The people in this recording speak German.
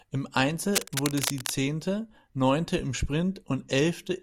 Im Einzel wurde sie Zehnte, Neunte im Sprint und Elfte